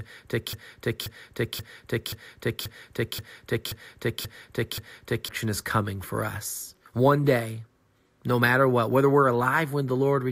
resurrection is coming for us. One day, no matter what, whether we're alive when the Lord